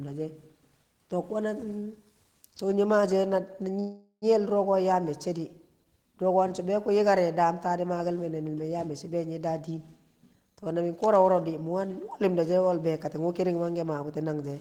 tu nyi̱ mashe̱ na diyel duro ko di yad a me̱cce̱ di̱ so ku̱ be̱ ku yi̱kar ye̱ daam nenel me yaa a mecce be nyi daa din na min kura woro di mi wani nyo limda she nai be katting wu kiniyē mange ma butin nan shi e̱